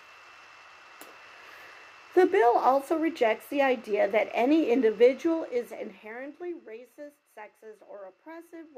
The bill also rejects the idea that any individual is inherently racist, sexist, or oppressive,